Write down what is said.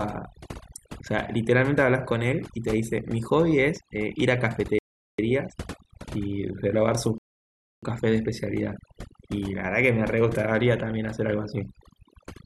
a, o sea, literalmente hablas con él y te dice, mi hobby es eh, ir a cafeterías y probar sus cafés de especialidad. Y la verdad que me re gustaría también hacer algo así.